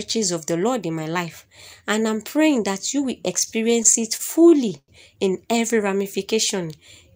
riches of the Lord in my life, and I'm praying that you will experience it fully in every ramification